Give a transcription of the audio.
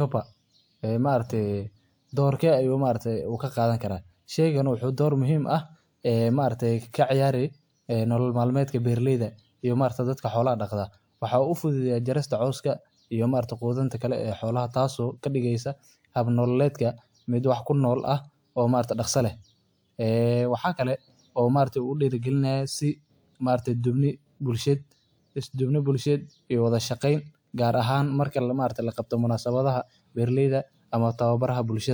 yareeyaa shaqada